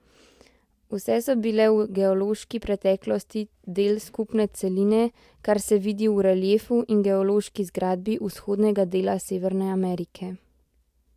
Vse so bile v geološki preteklosti del skupne celine, kar se vidi v reliefu in geološki zgradbi vzhodnega dela Severne Amerike.